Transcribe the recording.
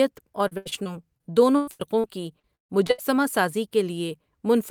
اور ویشنو دونوں فرقوں کی مجسمہ سازی کے لیے منفرد